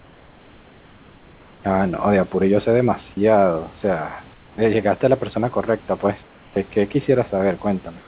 Ah, no, de Apure yo sé demasiado. O sea, eh, llegaste a la persona correcta, pues. ¿Qué, qué quisieras saber? Cuéntame.